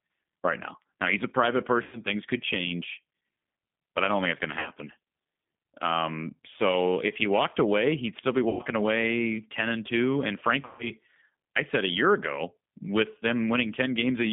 right now. Now, he's a private person, things could change but I don't think it's going to happen. Um, so if he walked away, he'd still be walking away 10 and 2. And frankly, I said a year ago with them winning 10 games a